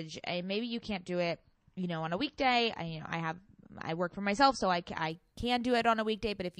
and maybe you can't do it, you know, on a weekday. I, you know, I have I work for myself, so I, I can do it on a weekday. But if